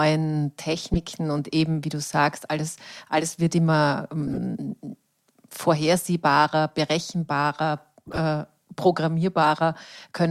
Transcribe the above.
neuen Techniken und eben, wie du sagst, alles, alles wird immer ähm, vorhersehbarer, berechenbarer, äh, programmierbarer, können